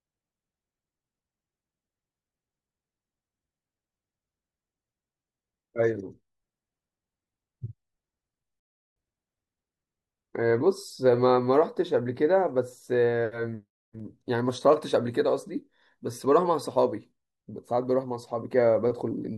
ايوه آه، بص ما ما رحتش قبل كده بس آه، يعني ما اشتركتش قبل كده قصدي بس بروح مع صحابي ساعات بروح مع صحابي كده بدخل